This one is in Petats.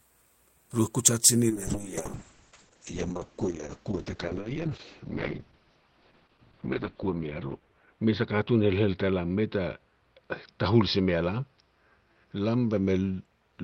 Ru kuj hat si nin e ru ia me kuai a kua te ka na ien, mei, mei ta kua mea ru. Mes a katun helhel te lam mei ta tahul si mea lam, lam be me